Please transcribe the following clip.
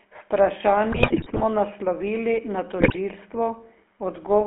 Vprašanji smo naslovili na tožilstvo, odgovor